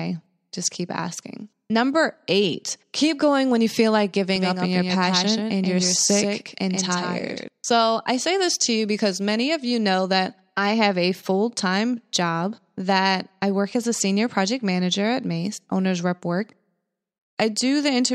Just keep asking. Number eight, keep going when you feel like giving up in your passion and you're sick and tired. So I say this to you because many of you know that I have a full time job that I work as a senior project manager at Mace, owner's rep work. I do the